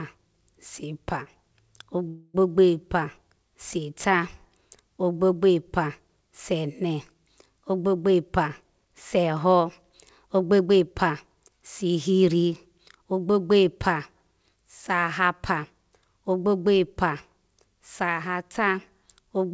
se pa, ogbogbo epa se ta, ogbogbo epa sa ne, ogbogbo epa sa ho, ogbogbo epa sihiri, ogbogbo epa sahapa, ogbogbo epa sahata,